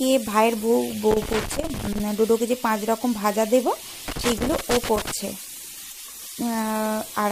ভাইয়ের বউ বউ করছে ডোডোকে যে পাঁচ রকম ভাজা দেব সেইগুলো ও করছে আর